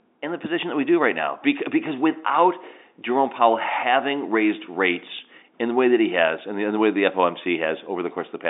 in the position that we do right now because, because without Jerome Powell having raised rates in the way that he has, and the, in the way the FOMC has over the course of the